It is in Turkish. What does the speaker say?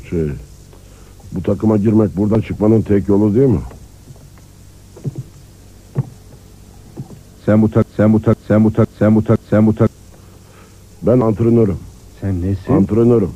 Şey, bu takıma girmek buradan çıkmanın tek yolu değil mi? Sen bu takımda Ben antrenörüm. Sen nesin? Antrenörüm.